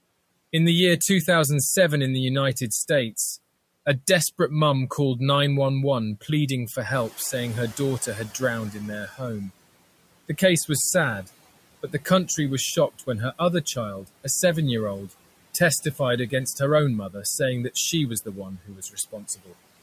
In the year 2007 in the United States, a desperate mum called 911 pleading for help, saying her daughter had drowned in their home. The case was sad, but the country was shocked when her other child, a seven year old, testified against her own mother, saying that she was the one who was responsible.